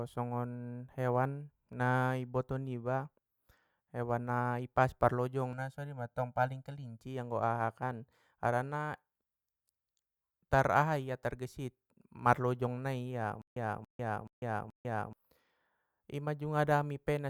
songon hewan, na binoto niba, hewan na ipas parlojong na songoni mantong paling kelinci anggo aha kan harana kan, tar aha iya targesit marlojong nai ia ima jungada hami pe na